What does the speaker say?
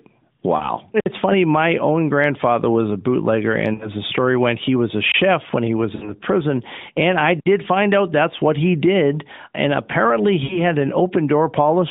Wow. It's funny, my own grandfather was a bootlegger, and the story went, he was a chef when he was prison. And I did find out that's what he did. And apparently, he had an open door policy